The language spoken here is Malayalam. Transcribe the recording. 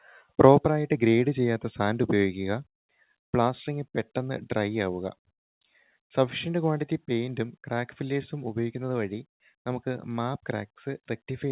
പ്രോപ്പറായിട്ട് ഗ്രേഡ് ചെയ്യാത്ത സാൻഡ് ഉപയോഗിക്കുക പ്ലാസ്റ്ററിങ് പെട്ടെന്ന് ഡ്രൈ ആവുക സഫീഷ്യൻറ്റ് ക്വാണ്ടിറ്റി പെയിൻറ്റും ക്രാക്ക് ഫില്ലേഴ്സും ഉപയോഗിക്കുന്നത് വഴി നമുക്ക് മാപ്പ് ക്രാക്സ് റെക്ടിഫൈ